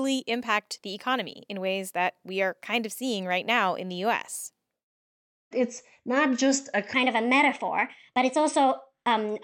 really impact the economy in ways that we are kind of seeing right now in the US. It's not just a kind of a metaphor, but it's also um,